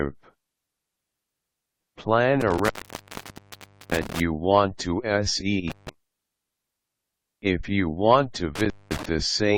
Plan you want to see. If you want to the St.